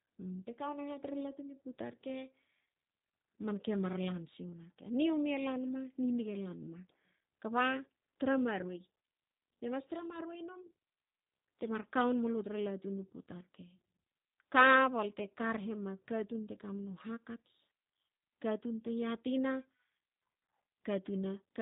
Te ka won gaga tra latu ni puta rke. man ke mar lan si won ma rke. Ni yomi e lanma ni nga lanma kba tra maruei. Le mas tra maruei num te mar ka won mulu tra latu ni puta rke. Ka bte ka rhe ma katun te